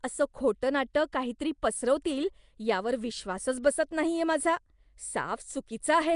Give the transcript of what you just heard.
असं खोटंनाटं काहीतरी पसरवतील यावर विश्वासच बसत नाहीये माझा. साफ चुकीचं आहे